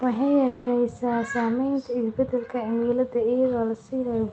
Waxay yaraysaa saamaynta isbeddelka cimilada iyadoo la siinayo